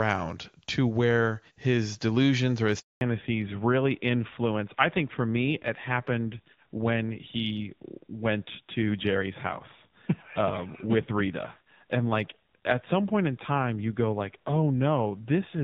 around to where his delusions or his fantasies really influence, I think for me, it happened when he went to Jerry's house uh, with Rita and like at some point in time you go like oh no this